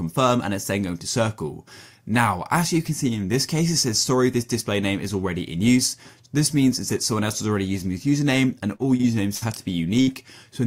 confirm and it's then going to circle. Now, as you can see in this case, it says, sorry, this display name is already in use. This means is that someone else is already using this username and all usernames have to be unique. So in